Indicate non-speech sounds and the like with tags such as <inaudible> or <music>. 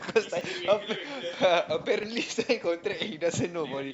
<laughs> appa~ apparently sign contract and he doesn't know about it